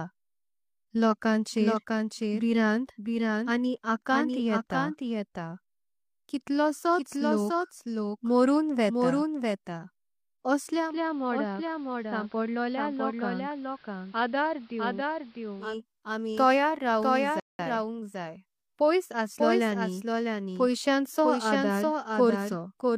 लोकांचेर। भीरांत्त आनी आकांत येता कितलोसोच लोक। मोरून वेता ओसले मोदक संपोड़लोलें लोकांक। आधार दिउंक आमी तैयार रवंक जाई। पैश असलोल्यांनी पैशेचो आधार कोरचो।